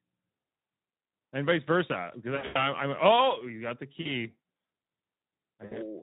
And vice versa, because I think I'm. I'm oh, you got the key. I got, oh.